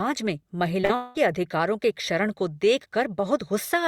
में महिलाओं के अधिकारों के क्षरण को देख कर बहुत गुस्सा